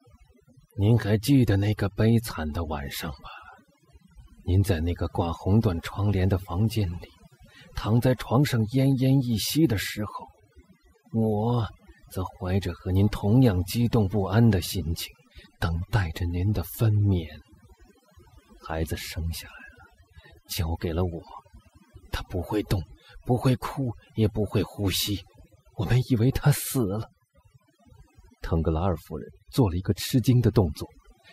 您还记得那个悲惨的晚上吧？您在那个挂红缎窗帘的房间里，躺在床上奄奄一息的时候，我则怀着和您同样激动不安的心情，等待着您的分娩。孩子生下来了，交给了我，他不会动，不会哭，也不会呼吸，我们以为他死了。腾格拉尔夫人做了一个吃惊的动作，